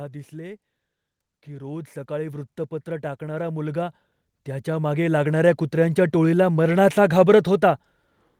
दिसले की रोज सकाळी वृत्तपत्र टाकणारा मुलगा त्याच्या मागे लागणार्या कुत्र्यांच्या टोळीला मरणाचा घाबरत होता.